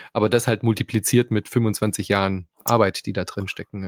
aber das halt multipliziert mit 25 Jahren Arbeit, die da drin stecken. Ne?